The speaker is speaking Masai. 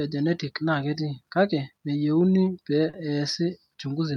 e genetic naa ketii, kake meyieuni pee eesi uchunguzi